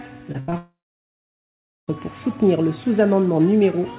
La parole pour soutenir le sous-amendement numéro